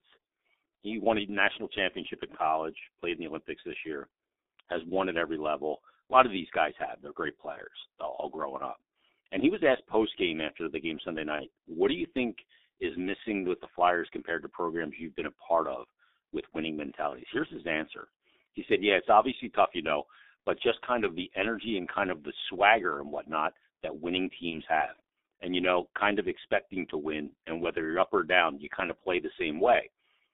He won a national championship in college, played in the Olympics this year has won at every level. A lot of these guys have. They're great players all, all growing up. And he was asked post game after the game Sunday night, what do you think is missing with the Flyers compared to programs you've been a part of with winning mentalities? Here's his answer. He said, Yeah, it's obviously tough, you know, but just kind of the energy and kind of the swagger and whatnot that winning teams have. And, you know, kind of expecting to win. And whether you're up or down, you kind of play the same way.